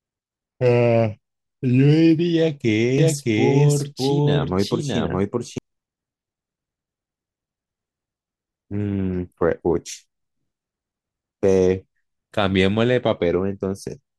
Ah, yo diría que es por China. Me voy por China. Mm, pues, uch. Eh, cambiémosle para Perú, entonces.